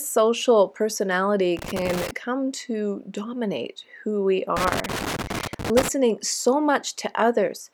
social personality can come to dominate who we are. Listening so much to others